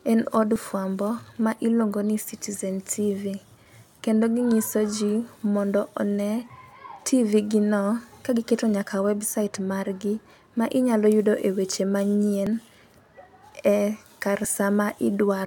en od fwambo ma iluongo ni citizen tivi . Kendo ginyiso jii mondo one tivi gi no ka giketo nyaka website margi ma inyalo yudo e weche manyien e kar saa ma idwaro.